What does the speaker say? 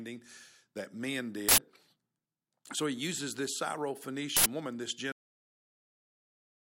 that men did. So he uses this Syrophoenician woman, this Gentile